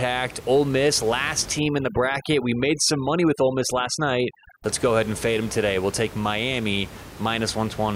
intact. Ole Miss, last team in the bracket. We made some money with Ole Miss last night. Let's go ahead and fade them today. We'll take Miami minus 120.